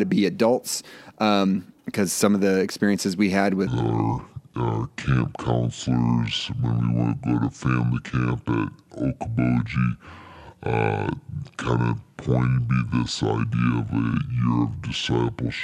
to be adults because um, some of the experiences we had with our uh, camp counselors when we went go to family camp at Okoboji uh, kind of pointed me this idea of a year of discipleship